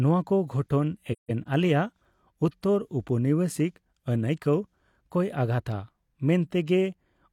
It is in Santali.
ᱱᱚᱣᱟᱠᱚ ᱜᱷᱚᱴᱚᱱ ᱮᱠᱷᱮᱱ ᱟᱞᱮᱭᱟᱜ ᱩᱛᱛᱚᱨᱳᱯᱚᱱᱤᱵᱮᱥᱤᱠ ᱟᱹᱱᱟᱹᱠᱟᱹᱣ ᱠᱚᱭ ᱟᱜᱷᱟᱛᱟ ᱢᱮᱱᱛᱮᱜᱮ